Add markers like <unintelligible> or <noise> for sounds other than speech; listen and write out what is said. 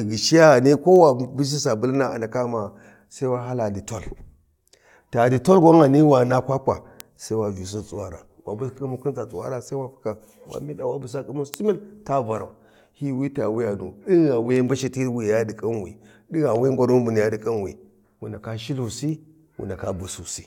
ghishiya Ghani ko wa busi sabulina a ndaka umma ah sai wa hala ditol ta ditol gwan Ghani wa na kwakwa sai wa vyusi di tsuwara <unintelligible> sai wa faka wa mida wa faka wa busa khimu simil ta varau hyi wi ta wuyanu din gha wi yi mbashati wi niyya di khinwi din gha wi gwaruni bu niya di khinwi wu ndaka shilusi wu ndaka <noise> bususi.